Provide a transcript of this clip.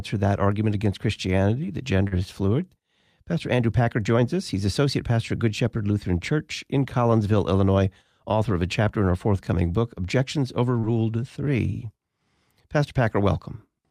answer that argument against Christianity that gender is fluid. Pastor Andrew Packer joins us. He's associate pastor at Good Shepherd Lutheran Church in Collinsville, Illinois, author of a chapter in our forthcoming book, Objections Overruled 3. Pastor Packer, welcome.